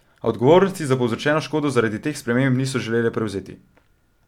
A odgovornosti za povzročeno škodo zaradi teh sprememb niso želele prevzeti.